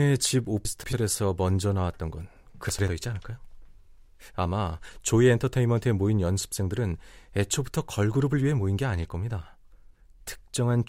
집 오피스텔에서 먼저 나왔던 건 그래서이지 않을까요? 아마 조이 엔터테인먼트에 모인 연습생들은 애초부터 걸그룹을 위해 모인 게 아닐 겁니다. 특정한